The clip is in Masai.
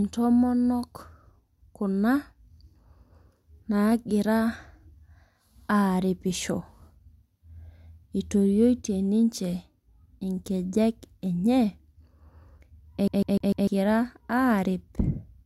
Intomonok Kuna naagira aaripisho. eitorotie ninche nkejek enye. egira aarip